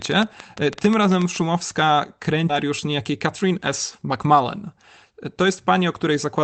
Tym razem razem Szumowska kręci scenariusz niejakiej Catherine S. McMullen. To jest pani, o której zakładam